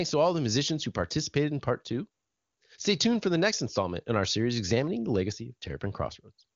to all the musicians who participated in part two. Stay tuned for the next installment in our series examining the legacy of Terrapin Crossroads.